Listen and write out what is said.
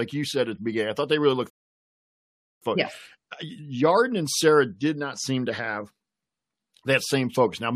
like you said at the beginning i thought they really looked focused yes. Uh, yarden and sara did not seem to have that same focus now